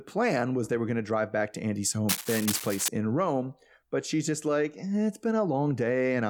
plan was they were going to drive back to Andy's home, Andy's place in Rome. But she's just like, eh, it's been a long day, and